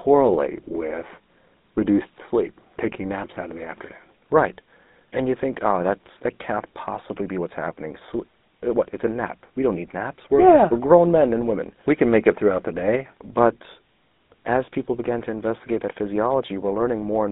correlate with reduced sleep taking naps out of the afternoon. Right. And you think, oh, that's that cannot possibly be what's happening. Uh, what? It's a nap. We don't need naps. We're, yeah. we're grown men and women. We can make it throughout the day. But as people began to investigate that physiology, we're learning more and